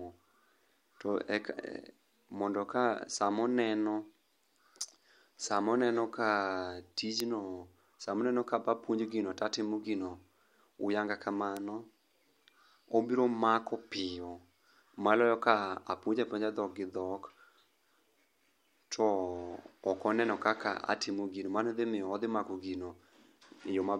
To eka mondo ka sama oneno ka tijno samo oneno ka apuonje gino to atimo gino uyanga kamano, obiro mako piyo moloyo ka apuonje apuonja dhok gi dhok to ok oneno kaka atiom gino. Mani dhimiyo odhi mako gino eyo maber